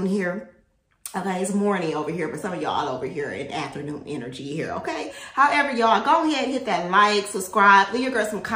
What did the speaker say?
here. Okay, it's morning over here, but some of y'all over here in afternoon energy here, okay? However, y'all, go ahead hit that like, subscribe, leave your girl some